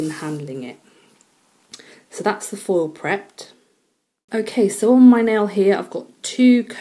been handling it. So that's the foil prepped. Okay, so on my nail here I've got two